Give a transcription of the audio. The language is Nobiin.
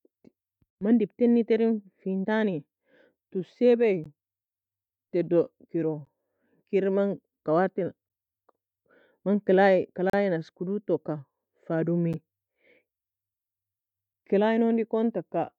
man dibb teni terin fintani tusaibea tedo kiro, kir man kawartin, man kelay kelay nas kudud toka fa domi, kelayen undiyikon taka